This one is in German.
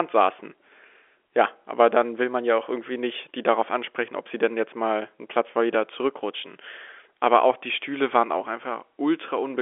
Wand saßen. Ja, aber dann will man ja auch irgendwie nicht die darauf ansprechen, ob sie denn jetzt mal einen Platz wieder zurückrutschen. Aber auch die Stühle waren auch einfach ultra